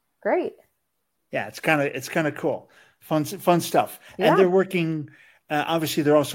Great. Yeah, it's kind of it's kind of cool, fun fun stuff. Yeah. And they're working. Uh, obviously, they're also